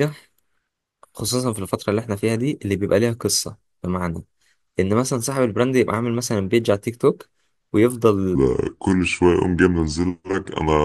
بتنجح خصوصا في الفترة اللي إحنا فيها دي اللي بيبقى ليها قصة بمعنى ان مثلا صاحب البراند يبقى عامل مثلا بيج على تيك توك ويفضل آه، كل شويه يقوم جاي منزل لك انا